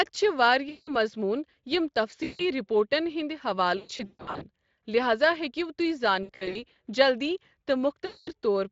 تَتہِ چھِ واریاہ مَضموٗن یِم تَفصیٖلی رِپورٹَن ہُنٛد حوالہٕ چھِ دِوان، لہذا ہیکِو تُہۍ زانٛکٲرِی جلدِی تہٕ مختصر طور